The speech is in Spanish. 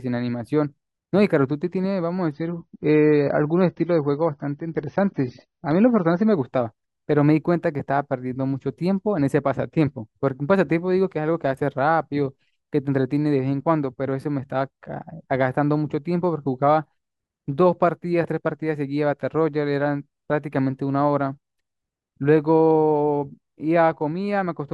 en animación. No, y Call of Duty tiene, vamos a decir, eh, algunos estilos de juego bastante interesantes. A mí los personajes sí me gustaba, pero me di cuenta que estaba perdiendo mucho tiempo en ese pasatiempo. Porque un pasatiempo digo que es algo que hace rápido, que te entretiene de vez en cuando, pero eso me estaba ca- gastando mucho tiempo porque jugaba dos partidas, tres partidas seguidas, Battle Royale, eran prácticamente una hora. Luego iba, comía, me acosté